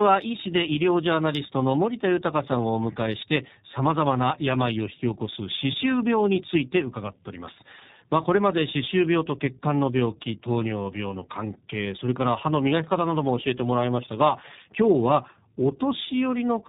は医師で医療ジャーナリストの森田豊さんをお迎えして様々な病を引き起こす歯周病について伺っておりますまあ、これまで歯周病と血管の病気糖尿病の関係それから歯の磨き方なども教えてもらいましたが今日はお年寄りの